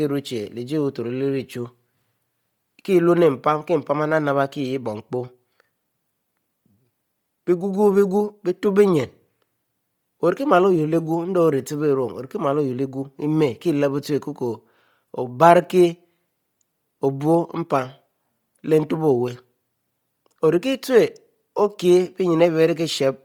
rue ehie leji buturo uhrichi kieh lumi mpan arinap nap ikieyeh, bie Ƹgu bie tob bynin, rikieh mal ouy leh Ƹgu endich ori ehiboiru, orikie mal oyuro leh Ƹgu endich orichieboƸrun, obiriki obuoo mpan leh ntob o wuieh, oriute, okie beynin ahieh bierikie shboou